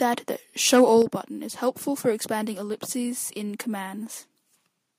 that the "Show all" button is helpful for expanding ellipses in commands.